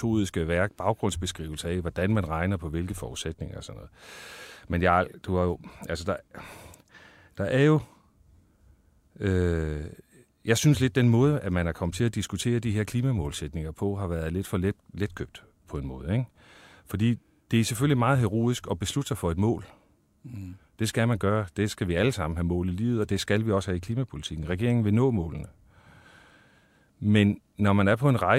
metodiske værk, baggrundsbeskrivelser af, hvordan man regner på hvilke forudsætninger og sådan noget. Men jeg, du har jo, altså der, der er jo, øh, jeg synes lidt, den måde, at man er kommet til at diskutere de her klimamålsætninger på, har været lidt for let, letkøbt på en måde. Ikke? Fordi det er selvfølgelig meget heroisk at beslutte sig for et mål. Mm. Det skal man gøre. Det skal vi alle sammen have mål i livet, og det skal vi også have i klimapolitikken. Regeringen vil nå målene. Men når man er på en